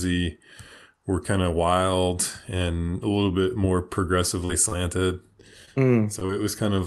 Frenzy were kind of wild and a little bit more progressively slanted. Mm. So it was kind of